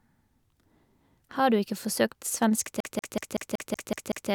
Har du ikke forsøkt svensk